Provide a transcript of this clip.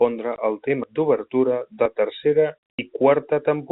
compondre el tema d'obertura de la tercera i quarta